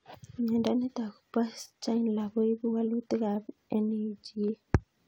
Miondo nitok po Schinler ko ipu walutik ab NAGA